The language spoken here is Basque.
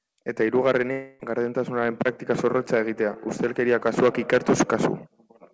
Eta hirugarrenik, gardentasunaren praktika zorrotza egitea, ustelkeria kasuak ikertuz kasu.